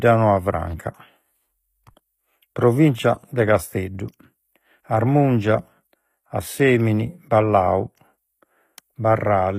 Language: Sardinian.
Biddanoa Franca Provinzia de Casteddu Armungia Assemini Ballau Barrali